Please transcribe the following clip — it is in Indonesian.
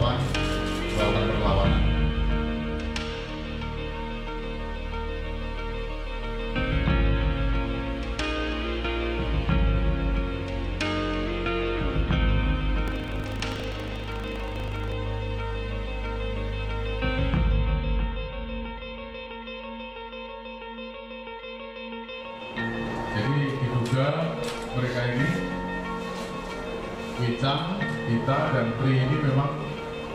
juga mereka ini Wicang, Dita, dan Pri ini memang